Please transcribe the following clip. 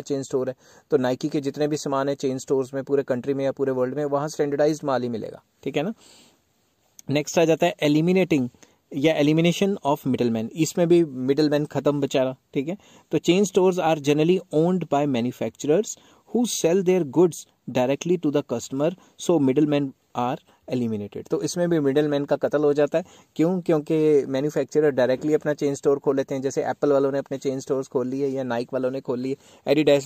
chain store है तो Nike के जितने भी सामान है चेन स्टोर्स में पूरे कंट्री में या पूरे वर्ल्ड में वहाँ स्टैंडर्डाइज माल ही मिलेगा ठीक है ना नेक्स्ट आ जाता है एलिमिनेटिंग या एलिमिनेशन ऑफ मिडलमैन इसमें भी मिडलमैन खत्म बेचारा ठीक है तो chain stores are generally owned by manufacturers who sell their goods directly to the customer so middle man are eliminated तो इसमें भी मिडल मैन का कत्ल हो जाता है क्यों क्योंकि मैन्युफैक्चरर डायरेक्टली अपना चेन स्टोर खोल लेते हैं जैसे एप्पल वालों ने अपने चेन स्टोर खोल लिए या नाइक वालों ने खोल लिए एडिडास